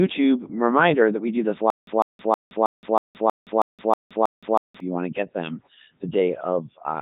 YouTube. Reminder that we do this you want to get them the day of uh,